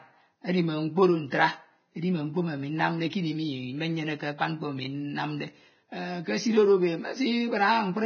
edi mme mkpo oro ntra edi mme mkpo emi ami nnamde kini mi menyeneke akpan mkpo emi nnamde. Enh ke eside odo ebe efep, nsimbra mbra